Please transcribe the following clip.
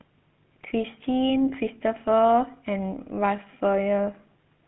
Christeen Kristoffer and Rafael